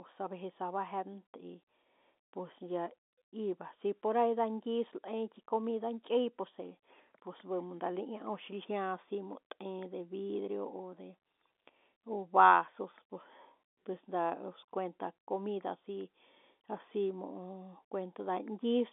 pues aveces abejent pues ya iba si porahi ñkius lae ki comida ki ñkiy pue bi si nda laiaau xiljia asi mu te de vidrio u de u vasos bi pues kuent es nda comida asi asi mu u kuent nda ñkius